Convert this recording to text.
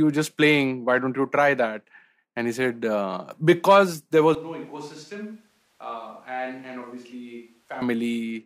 you just playing. Why don't you try that?" And he said, uh, "Because there was no ecosystem, uh, and and obviously." family,